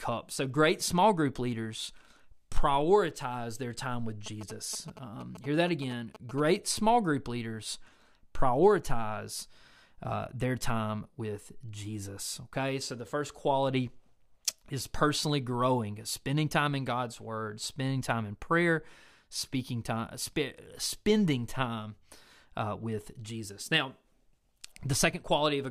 cup. So, great small group leaders prioritize their time with Jesus. Um, hear that again. Great small group leaders prioritize uh, their time with Jesus. Okay, so the first quality is personally growing, spending time in God's Word, spending time in prayer, speaking time, sp- spending time uh, with Jesus. Now, the second quality of a